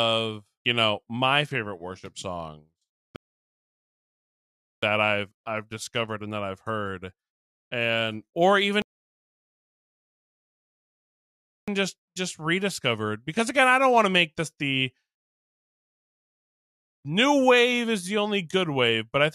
of you know my favorite worship songs that I've I've discovered and that I've heard, and or even just just rediscovered. Because again, I don't want to make this the new wave is the only good wave, but I